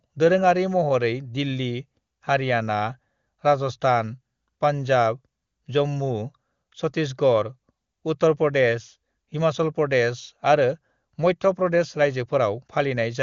दोरोङारि महरै दिल्ली, हरियाना, राजस्थान, पनजाब, जम्मु, छत्तीसगढ़, उत्तर प्रदेश, हिमाचल प्रदेश आरो मध्य प्रदेश रायजोफोराव फालिनाय